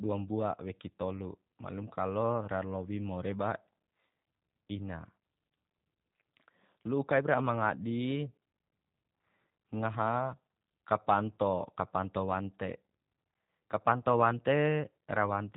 dua mbua weki tolu ma'alum kalo ra lowi more ba ina lu'u kaib ra ama ngadi ngaha kapanto kapanto wante kapanto wante ra wante